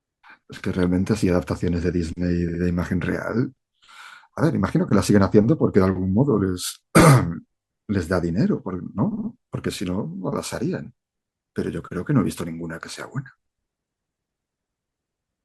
es que realmente así adaptaciones de Disney de imagen real. A ver, imagino que la siguen haciendo porque de algún modo les, les da dinero, por- ¿no? Porque si no, no las harían. Pero yo creo que no he visto ninguna que sea buena.